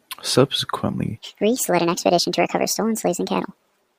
Subsequently, Rees led an expedition to recover stolen slaves and cattle.